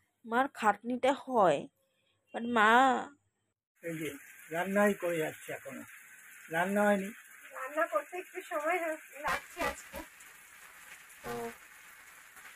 মার খাটনিটা হয় মা এই যে রান্নাই করে যাচ্ছে এখনো রান্না হয়নি রান্না করতে একটু সময় লাগছে আজকে তো